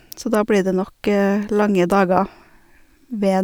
Så da blir det nok lange dager ved